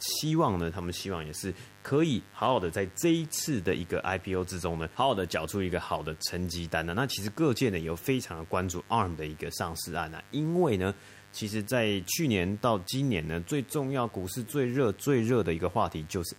希望呢，他们希望也是可以好好的在这一次的一个 IPO 之中呢，好好的缴出一个好的成绩单呢。那其实各界呢也非常的关注 ARM 的一个上市案啊，因为呢。其实，在去年到今年呢，最重要股市最热最热的一个话题就是